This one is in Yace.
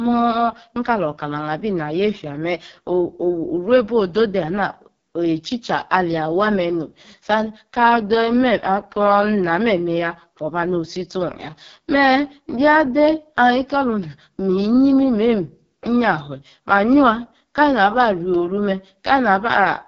dumor inkalo̱kalang abi na niefia me. Urueba odode ana ichi-chaa aleyi awamenom. Saniya, ako̱name meya. wabanotsisi-tsi ongya Me yade, inkaluna, ma nyi mimem inyahue. Ma nyua inkainaba rio-ru me, nkanab